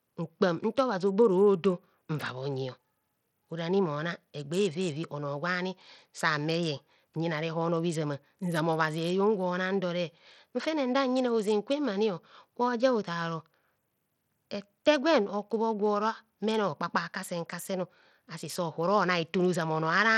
mkpam nta obhazi ogborodo nva bhonyi or ani mona egbe evievi ono gwani san bheyen nyiha rehonor bhezama nzama obhazi a’ eyon gwon nan dore nfene ndq nyina hozen kwen ani kwoja o ta oro ete gwen ani okubho gwaja mene okpakpa kasen kasen asi sorona itune ozama onor ara